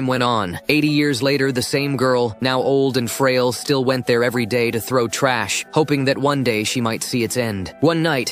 went on. 80 years later, the same girl, now old and frail, still went there every day to throw trash, hoping that one day she might see its end. One night,